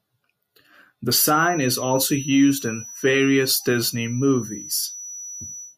The sign is also used in various Disney movies.